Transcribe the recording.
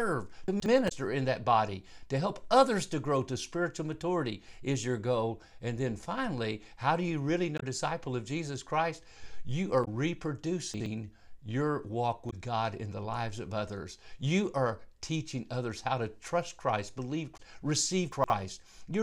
serve, to minister in that body, to help others to grow to spiritual maturity is your goal. And then finally, how do you really know a disciple of Jesus Christ? you are reproducing your walk with God in the lives of others. You are teaching others how to trust Christ, believe receive Christ. You're